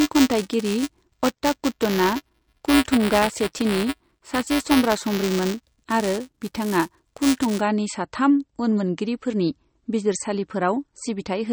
खन्थायगिरि अट्टाकुट्टनआ कुल'थुंगा सेथिनि सासे सम्ब्रा सम्ब्रिमोन आरो बिथाङा कुल'थुंगानि साथाम उनमोनगिरिफोरनि बिजिरसालिफोराव सिबिथाय